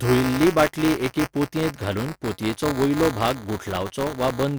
धुयल्ली बाटली एके पोतयेंत घालून पोतयेचो वयलो भाग गुठलावचो वा बंद